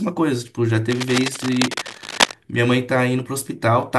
coisa. Tipo, já teve vez de minha mãe tá indo pro hospital, tá